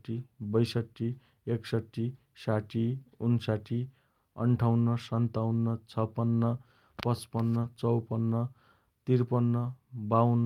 बयसट्ठी, एकसट्ठी, साठी, उनसट्ठी, अन्ठाउन्न, सन्ताउन्न, छपन्न, पचपन्न, चौपन्न, त्रिपन्न, बाउन्न,